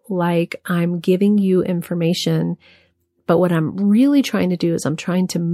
like I'm giving you information. But what I'm really trying to do is I'm trying to